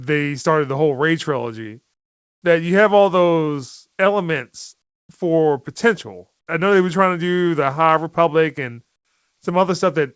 they started the whole Rey trilogy. That you have all those elements for potential. I know they were trying to do the High Republic and some other stuff that